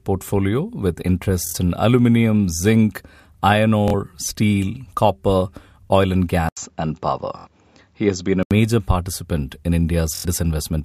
portfolio with interests in aluminium, zinc, iron ore, steel, copper, oil and gas, and power. He has been a major participant in India's disinvestment